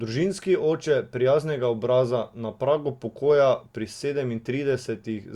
Družinski oče, prijaznega obraza, na pragu pokoja pri sedemintridesetih